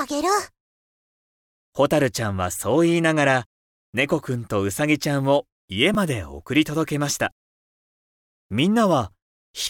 あげる。ホタルちゃんはそう言いながら、猫くんとウサギちゃんを家まで送り届けました。みんなは光